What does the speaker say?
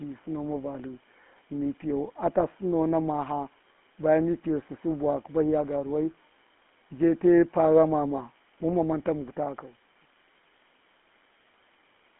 sṫoma vatlṫ mi pṫyau ata sṫno na maha, bayan mi pṫya su su bawakṫ bahṫya garuwai je te pa ghamama munma manta muku takakau mukwa asabar